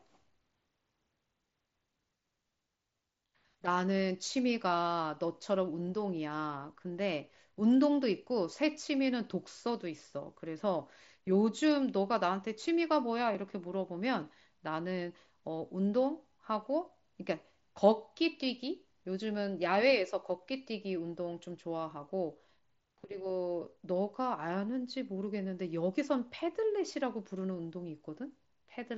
나는 취미가 너처럼 운동이야. 근데 운동도 있고 새 취미는 독서도 있어. 그래서 요즘 너가 나한테 취미가 뭐야? 이렇게 물어보면 나는 어, 운동하고 그러니까 걷기 뛰기? 요즘은 야외에서 걷기 뛰기 운동 좀 좋아하고 그리고 너가 아는지 모르겠는데 여기선 패들렛이라고 부르는 운동이 있거든? 패들렛?